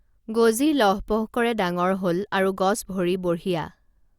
গজি লহ পহ কৰে ডাঙৰ হল আৰু গছ ভৰি বঢ়িয়া